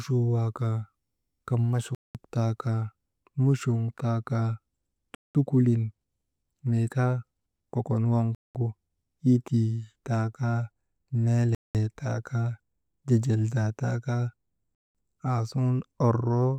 muchoo waa kaa, kaŋ machuk taa kaa muchoŋ taa kaa, tukulin mii kaa kokon waŋgu, yitii taa kaa melee taa kaa jejeldaa taa kaa, aasuŋun oroo